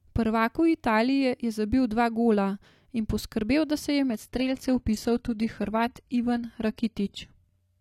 Prvaku Italije je zabil dva gola in poskrbel, da se je med strelce vpisal tudi Hrvat Ivan Rakitić.